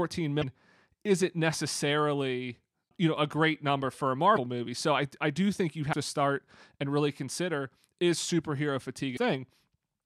million isn't necessarily you know a great number for a Marvel movie. So I I do think you have to start and really consider is superhero fatigue thing?